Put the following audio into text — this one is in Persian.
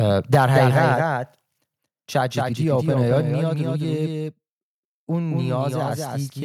در حقیقت چت جی پی تی یا اوپن ای آی میاد روی اون نیاز اصلی که